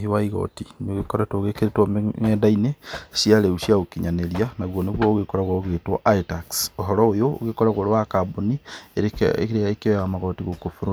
wa igoti, nĩũgĩkoretwo ũgĩkĩrĩtwo nenda-inĩ cia rĩu cia ũkinyanĩria, nagũo nĩguo ũkoragwo ũgitwo iTax. Ũhoro ũyũ, ũgĩkoragwo ũrĩ wa kambũni ĩrĩa ĩkĩoyaga magoti gũkũ